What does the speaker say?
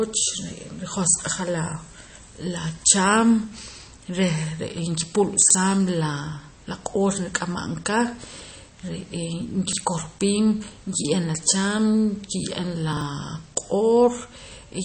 pooch nrijoq'aja la la chaam reh re' nkipu'lsaam la q'oor kik'amam ka re'ee nkikorpiim nkiye'eem la chaam kiye'eem la q'oor y